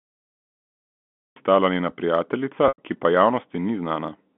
stala njena prijateljica, ki pa javnosti ni znana.